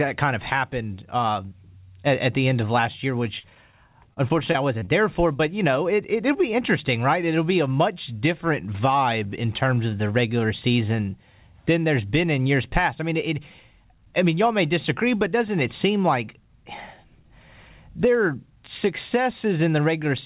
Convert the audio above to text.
that kind of happened uh, at, at, the end of last year, which unfortunately I wasn't there for. But you know, it, it it'll be interesting, right? It'll be a much different vibe in terms of the regular season than there's been in years past. I mean, it, it I mean, y'all may disagree, but doesn't it seem like their successes in the regular